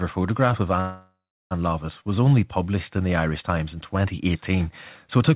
photograph of Ann Lovett was only published in the Irish Times in 2018. So it took